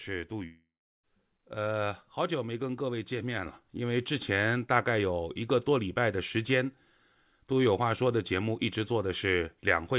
是杜呃，好久没跟各位见面了，因为之前大概有一个多礼拜的时间，《都有话说》的节目一直做的是两会直通